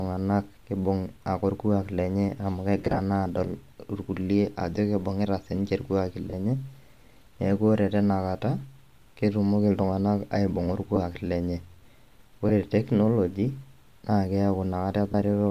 ltunganak aibung orkuak lenyeaku egira naa adol irkulie ajo ibungita sinche rkulenye, neaku ore tinakata ketumoki ltunganak aibunga orkuak lenye, ore technology na keaku inakata eterero